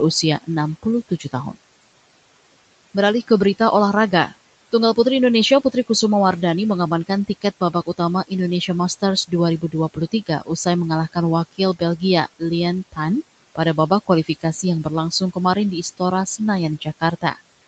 berusia 67 tahun. Beralih ke berita olahraga. Tunggal putri Indonesia Putri Kusuma Wardani mengamankan tiket babak utama Indonesia Masters 2023 usai mengalahkan wakil Belgia Lien Tan pada babak kualifikasi yang berlangsung kemarin di Istora Senayan, Jakarta.